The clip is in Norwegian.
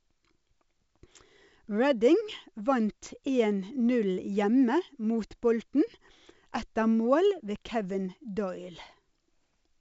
Reading vant 1-0 hjemme mot Bolton etter mål ved Kevin Doyle.